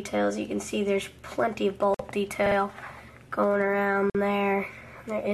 details. You can see there's plenty of bolt detail going around there. It's